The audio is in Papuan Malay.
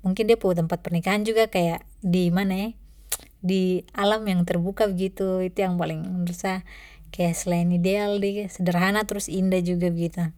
Mungkin de pu tempat pernikahan juga kaya dimana eh di alam yang terbuka begitu itu yang paling menurut sa kaya selain ideal juga sederhana trus indah juga begitu,